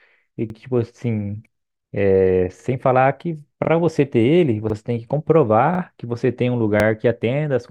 E que, tipo assim, é, sem falar que para você ter ele, você tem que comprovar que você tem um lugar que atenda as